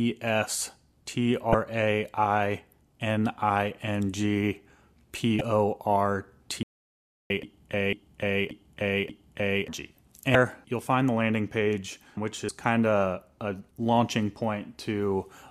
S T R A I N I N G P O R T a G. there, you'll find the landing page, which kind of a launching point to